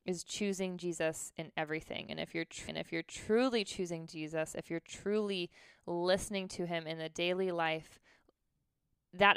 is choosing Jesus in everything. And if you're truly choosing Jesus, if you're truly listening to him in the daily life, that